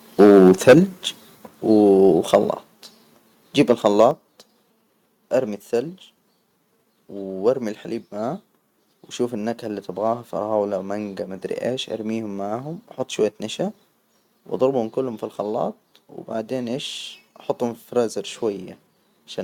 و ثلج و خلاط، جيب الخلاط أرمي الثلج، وأرمي الحليب معاه. وشوف النكهة اللي تبغاها فراولة ومانجا، ما أدري إيش ارميهم معاهم، حط شوية نشا وأضربهم كلهم في الخلاط. وبعدين إيش حطهم فى الفريزر شوية، عشان